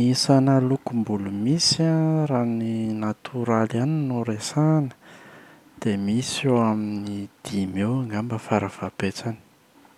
isana lokombolo misy an raha ny natoraly ihany no resahana dia misy eo amin’ny dimy eo angamba fara fahabetsany.